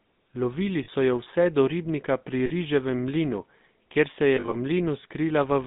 Lovili so jo vse do ribnika pri riževem mlinu, kjer se je v mlinu skrila v